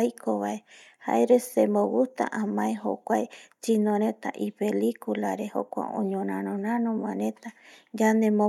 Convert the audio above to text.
aiko bae jare semo gusta amae jokuae chino reta ipelicula re jokua oñuraroraro bae re, yande